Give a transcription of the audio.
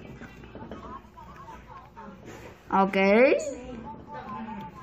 Ok.